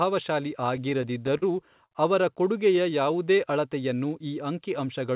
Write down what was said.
ಪ್ರಭಾವಶಾಲಿ ಆಗಿರದಿದ್ದರೂ, ಅವರ ಕೊಡುಗೆಯ ಯಾವುದೇ ಅಳತೆಯನ್ನು ಈ ಅಂಕಿ ಅಂಶಗಳು